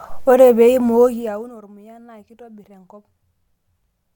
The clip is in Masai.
Ore pee imokii aun ormuya naa kitobir enkop